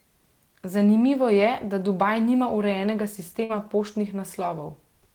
Zanimivo je, da Dubaj nima urejenega sistema poštnih naslovov.